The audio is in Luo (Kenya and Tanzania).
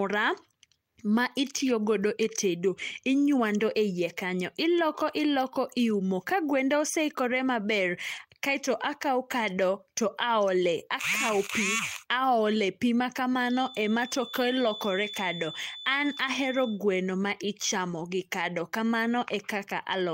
ma itiyogodo e tedo, inyuando e iye kanyo. Iloko iloko iumo, ka gwenda oseikore maber, kaeto akao kado to aole. Akao pii aole pii makamano ema toke lokore kado, an ahero gweno maichamo gi kado, kamano ekaka